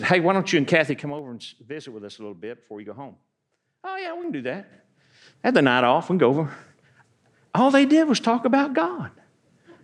Hey, why don't you and Kathy come over and visit with us a little bit before you go home? Oh, yeah, we can do that. I had the night off can go over. All they did was talk about God.